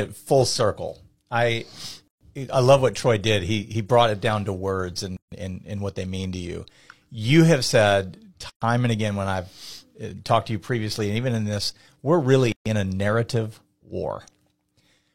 it full circle, I I love what Troy did. He he brought it down to words and and, and what they mean to you. You have said time and again when I've uh, talked to you previously, and even in this, we're really in a narrative war